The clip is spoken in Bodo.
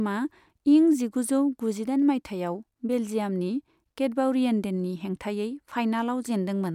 इं जिगुजौ गुजिदाइन मायथाइयाव बेल्जियामनि कैटबावरिएन्डेननि हेंथायै फाइनालाव जेनदोंमोन।